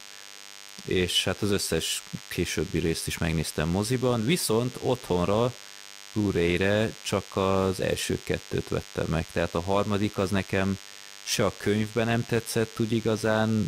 és hát az összes későbbi részt is megnéztem moziban, viszont otthonra blu ray csak az első kettőt vettem meg, tehát a harmadik az nekem se a könyvben nem tetszett úgy igazán,